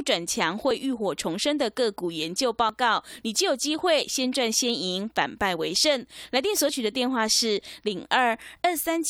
转强会浴火重生的个股研究报告，你即有机会先赚先赢，反败为胜。来电索取的电话是零二二三